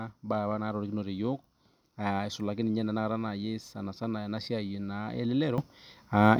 imbaa apa naatirikinoto iyiok aisulaki ninye tenakata naai sanisana ena siai naa elelero.